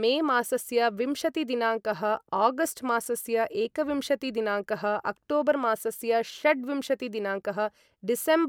मे मासस्य विंशति दिनाङ्क्ः आगस्ट् मासस्य एकविंशतिदिनाङ्कः अक्टोबर् मासस्य षड्विशति दिनाङ्कः डिसेम्वर्